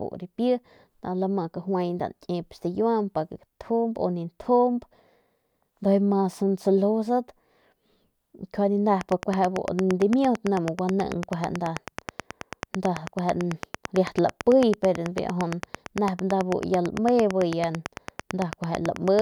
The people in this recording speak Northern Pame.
bu rapi nda lama kajuay pa ke gakip stikiuamp pa ke gatjump u ni ntjump ndujuy mas saljusat nup nkjuande nep bu dimiut ni muu kueje nda riat lapiy pero bu nda lame bi ya kueje nda ya lami